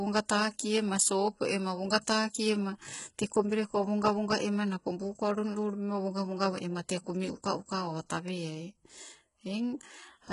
wogataki ema sopo ema wopataki ema, te kobeleko wagawoga ema napo buu ko lulu lubema, wogawoga ema te kumi, uka uka otaweai. Eng